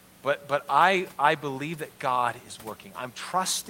but but I I believe that God is working. I'm trusting